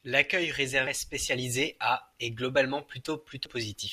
L'accueil réservé presse spécialisée à ' est globalement plutôt plutôt positif.